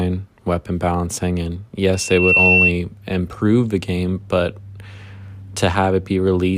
weapon balancing, and yes, they would only improve the game, but to have it be released